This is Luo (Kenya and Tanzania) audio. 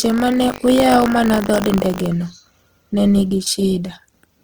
mane oyau mana dhod ndege no, ne ni gi shida